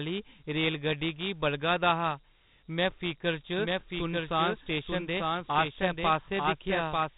आह्‌ली रेलगड्डी गी बलगा दा हा, में फिकरै च सुनसान स्टेशन दे आस्सै-पास्सै दिक्खेआ।